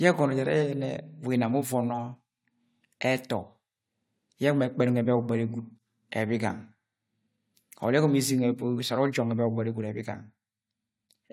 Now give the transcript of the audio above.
yẹ ẹgọnọ jẹ ere yẹnẹ wa inam uvọnọ ẹtọ ye ẹgọmọ ẹkpẹt nwẹ gbọgbọri gwud ẹbigang or yẹ egomo ishik nwẹ bẹ ga ọsara ujo nwẹ bẹ ẹbigang